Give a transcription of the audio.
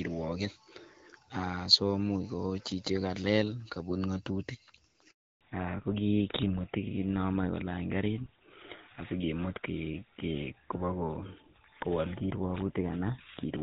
kirwoget, aah imuch ko chichi kalel, kobut ng'atutik, ko kimuti inon moche kolany kariit asikimut kobokowal kirwogutik anan